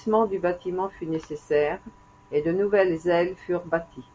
du bâtiment fut nécessaire et de nouvelles ailes furent bâties.